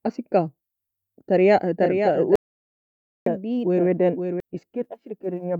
asika ter ya ya ta wer wer dan eskir ashri kir